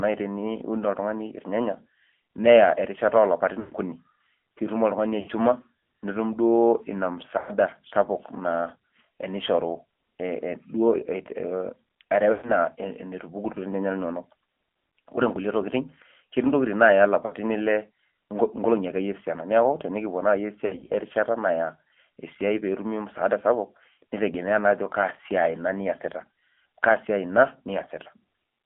naai teniun oltung'ani irnyanya, neya erishata oo lapaitin okuni piitum oltung'ani aichuma nitum duo ina msaada sapuk naa, enishoru duo, are enaa enetupukunye ininonok. Ore nkulie tokiting, ketii intokiting naaya ilapaitin ile, nkolong'i akeyie esiana. Neeku tenekipwo naai esiai e rishata naya esiai peetumi msaada sapuk nitegemea naa ajo kaa siai ina niasita. Kaa siai ina niasita